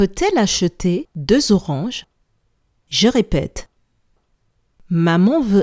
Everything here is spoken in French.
Peut-elle acheter deux oranges Je répète. Maman veut